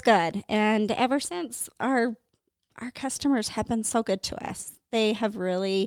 good. And ever since our our customers have been so good to us. They have really